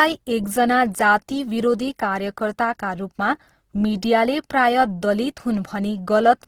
एकजना जाति विरोधी कार्यकर्ताका रूपमा, मिडियाले प्रायः दलित हुन् भनी गलत